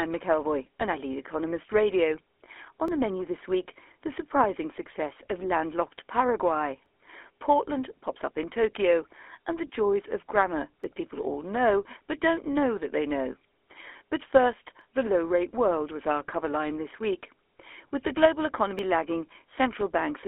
Anne McElvoy and I lead Economist Radio. On the menu this week, the surprising success of landlocked Paraguay. Portland pops up in Tokyo, and the joys of grammar that people all know but don't know that they know. But first, the low rate world was our cover line this week. With the global economy lagging, central banks